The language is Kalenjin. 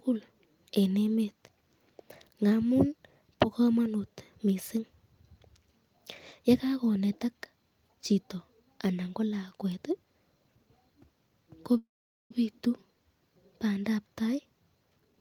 eng emet ngamun bo kamanut mising, ye kakonetak chito anan ko lakwet kobitu bandabtai